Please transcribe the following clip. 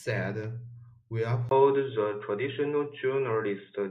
said: We uphold the traditional journalistic